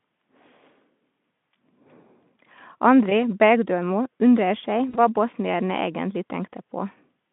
André Bergdølmo undrer seg hva bosnierne egentlig tenkte på.